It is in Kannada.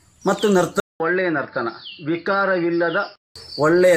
ಮತ್ತು ನರ್ತನ ಒಳ್ಳೆಯ ನರ್ತನ ವಿಕಾರವಿಲ್ಲದ ಒಳ್ಳೆಯ